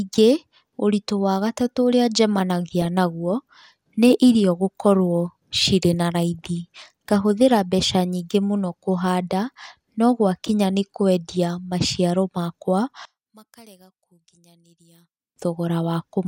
Ningĩ, ũritũ wa gatatũ ũrĩa njemanagia naguo, nĩ irio gũkorwo cirĩ na raithi, ngahũthĩra mbeca nyingĩ mũno kũhanda, no gwakinya nĩ kwendia maciaro makwa, makarega gũkinyanĩria thogora wa